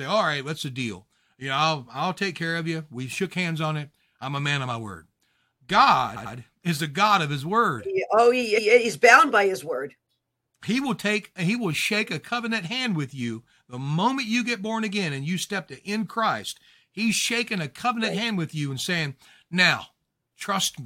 all right, what's the deal? You know, I'll, I'll take care of you. We shook hands on it. I'm a man of my word. God is the God of his word. Oh, he, he's bound by his word. He will take, he will shake a covenant hand with you the moment you get born again and you step to in Christ. He's shaking a covenant right. hand with you and saying, now trust